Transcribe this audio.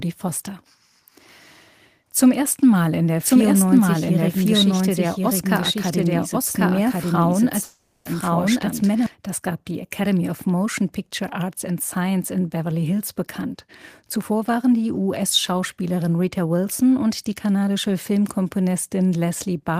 Foster. Zum ersten Mal in der 94-jährigen Geschichte der Oscar-Akademie sitzen mehr Frauen als im Vorstand. Das gab die Academy of Motion Picture Arts and Science in Beverly Hills bekannt. Zuvor waren die US-Schauspielerin Rita Wilson und die kanadische Filmkomponistin Leslie